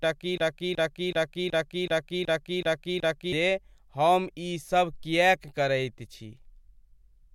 टकटकी जे हम ईसभ किएक करैत छी।